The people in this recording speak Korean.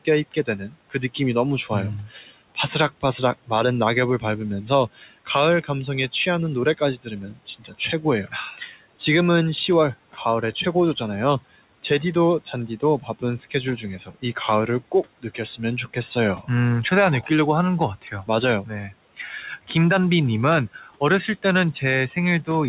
껴입게 되는 그 느낌이 너무 좋아요. 음. 바스락바스락 마른 낙엽을 밟으면서 가을 감성에 취하는 노래까지 들으면 진짜 최고예요. 아. 지금은 10월 가을의 최고조잖아요. 제디도 잔디도 바쁜 스케줄 중에서 이 가을을 꼭 느꼈으면 좋겠어요. 음, 최대한 느끼려고 하는 것 같아요. 맞아요. 네. 김단비님은 어렸을 때는 제 생일도 있고